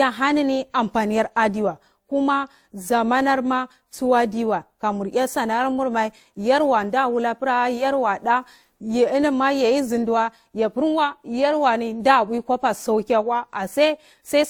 ahani ni ampanir adiwai kuma zomarmu tsowa diwai mur ya sonar mur wai yorwu nda wuda puryarwa da yi mi ma you zundi woi yopurwa yarwani nda pwi kupa sosai ase